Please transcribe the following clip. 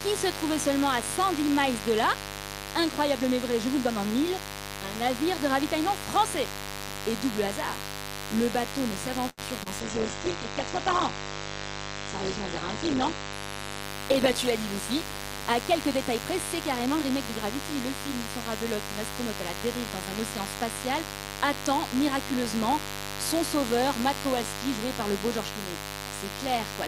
qui se trouvait seulement à 110 miles de là Incroyable mais vrai, je vous le donne en mille, un navire de ravitaillement français. Et double hasard, le bateau ne s'aventure dans ces eaux hostiles que quatre fois par an. Sérieusement, on dirait un film, non et eh ben, tu l'as dit, Bouffy. À quelques détails près, c'est carrément le remake de Gravity, le film où Sandra Bullock, une astronaute à la dérive dans un océan spatial, attend miraculeusement son sauveur, Matt Kowalski, joué par le beau George Clooney. Bah, c'est clair, quoi.